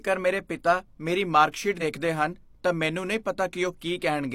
ਮੇਰੇ ਪਿਤਾ ਮੇਰੀ ਮਾਰਕਸ਼ੀਟ ਦੇਖਦੇ ਹਨ, ਤਾਂ ਮੈਨੂੰ ਨਹੀਂ ਪਤਾ ਕਿ ਉਹ ਕੀ ਕਹਿਣਗੇ।